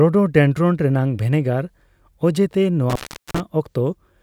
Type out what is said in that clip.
rhododendron ᱨᱮᱱᱟᱜ ᱵᱷᱮᱱᱮᱜᱟᱨ ᱚᱡᱮ ᱛᱮ ᱱᱚᱣᱟ ᱚᱠᱛᱚ